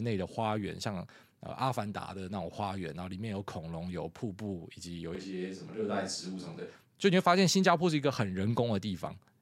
内的花园，像呃《阿凡达》的那种花园，然后里面有恐龙、有瀑布，以及有一些什么热带植物什么的，就你会发现新加坡是一个很人工的地方。